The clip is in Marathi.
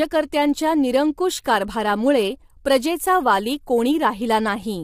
राजकर्त्यांच्या निरंकुश कारभारामुळे प्रजेचा वाली कोणी राहिला नाही.